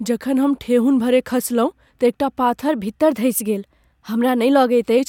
जखन हम ठेहुन भरे खसलहुँ तँ एकटा पाथर भीतर धरि धँसि गेल। हमरा नहि लगैत अछि